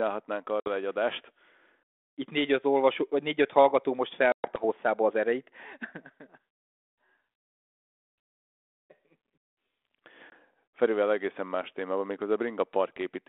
csinálhatnánk arról egy adást. Itt négy-öt olvasó, vagy négy-öt hallgató most felvágta hosszába az ereit. Ferivel egészen más témában, méghozzá bringa parképítésről